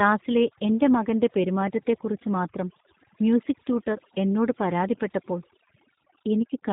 ക്ലാസിലെ എന്‍റെ മകന്‍റെ പെരുമാറ്റത്തെക്കുറിച്ച് മാത്രം മ്യൂസിക് ട്യൂട്ടർ എന്നോട് പരാതിപ്പെട്ടപ്പോൾ എനിക്ക്